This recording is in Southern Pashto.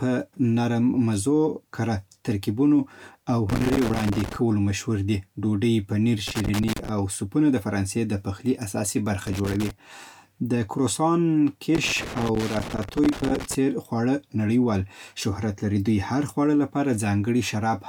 په نرم مزو، کره ترکیبونو او هنري وړاندې کولو مشهور دی. ډوډۍ، پنیر، شریني او سوپونه د فرانسې د پخلي اساسي برخې جوړوي. د کروسان، کیش او راتاتوی په څېر خواړه نړیوال شهرت لري. دوی د هر خواړه لپاره ځانګړی شراب